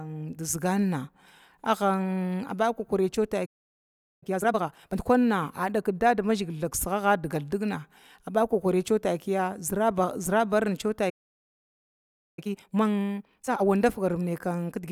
ziganna, aggan agga ba kakarin cewa takiya zəraba ha bandkunna a dahkul dadamzgila thag kigne agga digal digna agga ba kakari cewa takiya cewa takiya zərabarha tsa awadda figarim